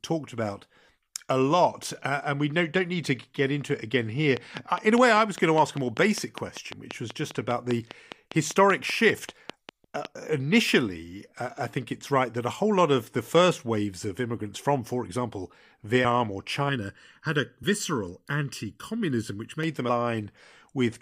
talked about a lot, uh, and we no, don't need to get into it again here. Uh, in a way, I was going to ask a more basic question, which was just about the historic shift. Uh, initially, uh, I think it's right that a whole lot of the first waves of immigrants from, for example, Vietnam or China had a visceral anti communism, which made them align with